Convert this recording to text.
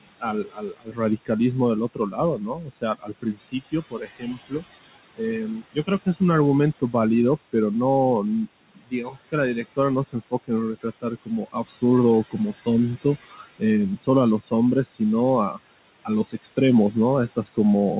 radicalismo del otro lado, ¿no? O sea, al, principio, por ejemplo, em, yo creo que es un argumento válido, pero no, digamos que la directora no se enfoque en retratar como absurdo o como tonto em, solo a los hombres, sino a, a los extremos, ¿no? Estas como,